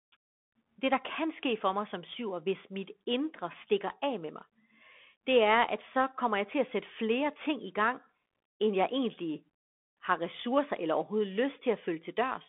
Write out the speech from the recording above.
det, der kan ske for mig som syver, hvis mit indre stikker af med mig, det er, at så kommer jeg til at sætte flere ting i gang, end jeg egentlig har ressourcer eller overhovedet lyst til at følge til dørs.